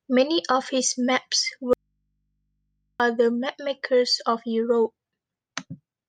Many of his maps were other mapmakers of Europe.